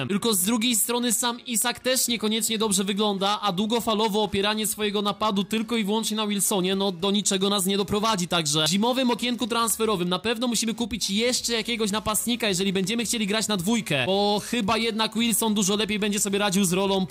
Tylko z drugiej strony sam Isak też niekoniecznie dobrze wygląda, a długofalowo opieranie swojego napadu tylko i wyłącznie na Wilsonie, no do niczego nas nie doprowadzi, także w zimowym okienku transferowym na pewno musimy kupić jeszcze jakiegoś napastnika, jeżeli będziemy chcieli grać na dwójkę, bo chyba jednak Wilson dużo lepiej będzie sobie radził z rolą